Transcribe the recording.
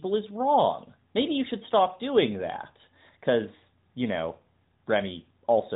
is wrong. Maybe you should stop doing that, because you know, Remy also